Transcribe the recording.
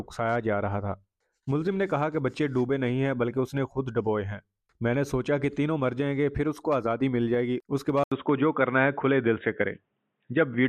उकसाया जा रहा था मुलजिम ने कहा कि बच्चे डूबे नहीं हैं बल्कि उसने खुद डबोए हैं मैंने सोचा कि तीनों मर जाएंगे फिर उसको आज़ादी मिल जाएगी उसके बाद उसको जो करना है खुले दिल से करें जब